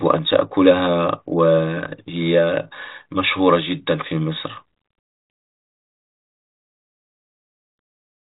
أن تأكلها وهي مشهورة جدا في مصر